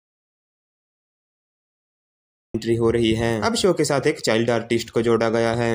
entry हो रही है अब शो के साथ एक चाइल्ड आर्टिस्ट को जोड़ा गया है